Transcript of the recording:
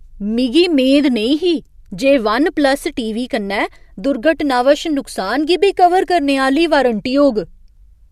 मिगी मेद नेईं ही जे वन प्लस टीवी कन्नै दुर्घटनावश नुकसान गी बी कवर करने आह्‌ली वारंटी होग।